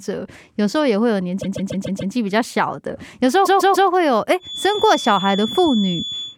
者，有时候也会有年纪比较小的，有时候会有诶生过小孩的妇女。